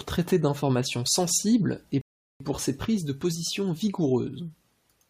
traiter d’informations sensibles et pour ses prises de position vigoureuses.